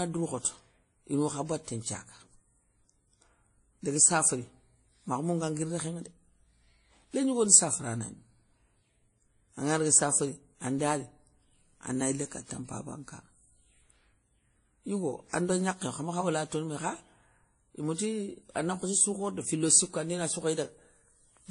dourkhoto ino kha baté nthiaga. Dagua saféri makh mounga nguir rékhé nŋa dé, lén gnigo ni saférana gna, angana daga saféri anda ri, ana yilé kata mpaba nkaŋa. Yigo anda gnakhé khawa hawa latono mé. kha iméti ana nkhossi sou khore dé, filo siko andi na sikhoy daga,